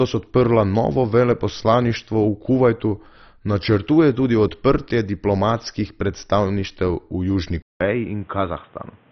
odprla novo veleposlaništvo v Kuvajtu, načrtuje tudi odprtje diplomatskih predstavništev v Južni Koreji in Kazahstanu.